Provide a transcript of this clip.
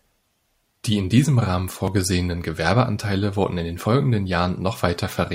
Die in diesem Rahmen vorgesehenen Gewerbe-Anteile wurden in den folgenden Jahren noch weiter